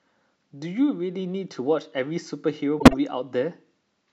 do you really need to watch every superhero movie out there